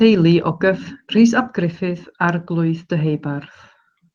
teulu o gyff Rhys ap Gruffydd, Arglwydd Deheubarth.